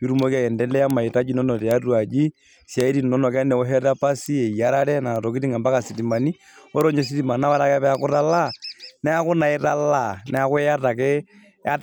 pitumoki aendelea mahitaji inonok tiatua aji, isiaitin inonok enaa ewoshoto epasi, eyiarare nena tokiting ampaka sitimani, ore nye ositima na ore ake peeku italaa, neeku naa italaa. Neeku iyata ake ata